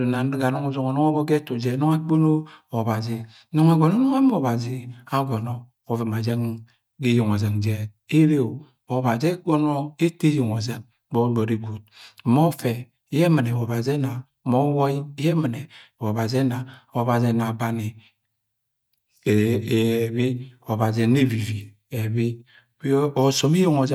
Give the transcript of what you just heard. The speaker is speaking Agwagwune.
zọngọ ọbọk ga ẹtu jẹ no̱ngo akpono ọbazi. Nongọ ẹgọnọ yẹ nọngọ ama ọbazi agọnọ, oven ma jeng ga eueng ozẹng jẹ ereo! Wa ọbazi ugọnọ uto eyeng ọzeng gbo, gbori swud, ma ọfe yẹ emine wa ọbazi ẹna. Ma ọwoi ye emine wa obazi ena. Ma ọbazi ena abani ebi, ọbazi ena evivi ebi. Osọm eyeng ọzẹng